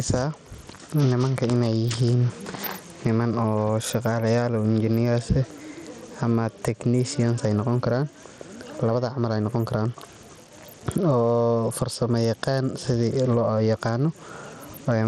nimankan inay yihin, niman oo shaqaalayal oo eginer ama technician ay noqon karan labada camal ay noqonkaran oo farsama yaqn siloyaqano, wayo